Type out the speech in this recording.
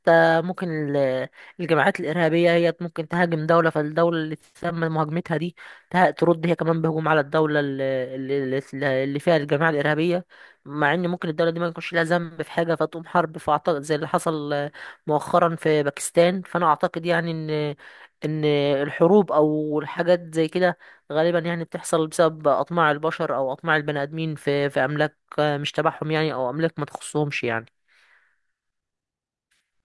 حتى ممكن ال- الجماعات الإرهابية هي ممكن تهاجم دولة فالدولة اللي تم مهاجمتها دي ته- ترد هي كمان بهجوم على الدولة اللي اللي اللي فيها الجماعة الإرهابية مع ان ممكن الدوله دي ما يكونش لها ذنب في حاجه فتقوم حرب فاعتقد زي اللي حصل آه، مؤخرا في باكستان فانا اعتقد يعني ان ان الحروب او الحاجات زي كده غالبا يعني بتحصل بسبب اطماع البشر او اطماع البني ادمين في في املاك آه، مش تبعهم يعني او املاك ما تخصهمش يعني